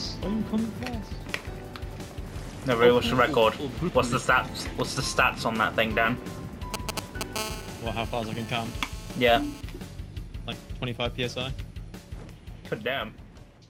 Why are you coming fast? No, really, what's the record? What's the stats? What's the stats on that thing, Dan? Well, how far as I can count. Yeah. Like 25 psi. God damn.